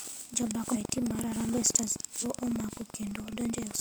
Jabak e tim mar harambee stars omako kendo odonjoe uso